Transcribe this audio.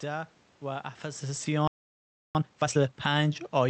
10 و افسسیان فصل 5 آیه